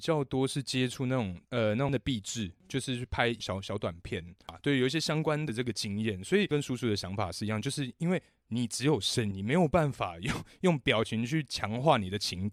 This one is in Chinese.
较多是接触那种呃那种的壁纸，就是去拍小小短片啊，对，有一些相关的这个经验，所以跟叔叔的想法是一样，就是因为你只有声你没有办法用用表情去强化你的情